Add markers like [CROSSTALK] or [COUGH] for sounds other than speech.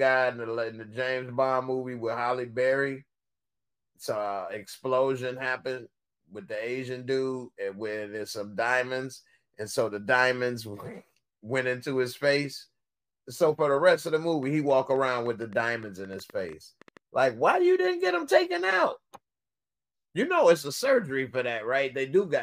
guy in the, in the James Bond movie with Halle Berry, it's uh, explosion happened with the Asian dude, and where there's some diamonds, and so the diamonds [LAUGHS] went into his face. So for the rest of the movie, he walk around with the diamonds in his face. Like, why you didn't get them taken out? You know it's a surgery for that, right? They do got